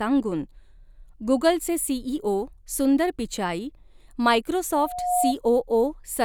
सांगून गुगलचे CEO Sundar Pichai, Microsoft COO